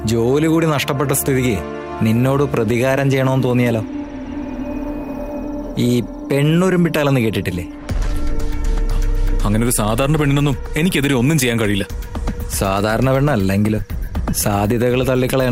ജോലി കൂടി നഷ്ടപ്പെട്ട സ്ഥിതിക്ക് നിന്നോട് പ്രതികാരം ചെയ്യണമെന്ന് തോന്നിയാലോ ഈ പെണ്ണുരുമ്പിട്ടാലെന്ന് കേട്ടിട്ടില്ലേ അങ്ങനെ ഒരു സാധാരണ പെണ്ണിനൊന്നും എനിക്കെതിരെ ഒന്നും ചെയ്യാൻ കഴിയില്ല സാധാരണ പെണ്ണല്ലെങ്കിലും സാധ്യതകൾ തള്ളിക്കളയണ്ട